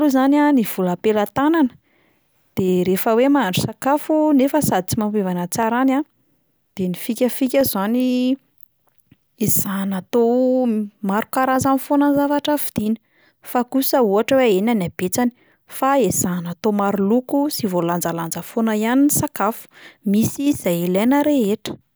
aloha zany a ny vola am-pelatanana, de rehefa hoe mahandro sakafo nefa sady tsy mampiova ny hatsarany a, de ny fikafika 'zany, ezahana atao maro karazany foana ny zavatra vidiana, fa kosa ohatra hoe ahena ny habetsany, fa ezahana atao maro loko sy voalanjalanja foana ihany ny sakafo, misy izay ilaina rehetra.